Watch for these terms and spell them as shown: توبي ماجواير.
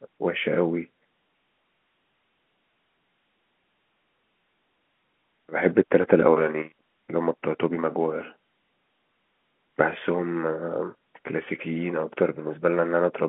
وحشة أوي بحب التلاتة الأولانيين اللي هما بتوع توبي ماجواير بحسهم آه، كلاسيكيين أكتر بالنسبة لنا إن أنا